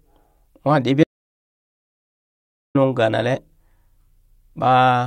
mwa ɗiɓina nung ganale ɓaa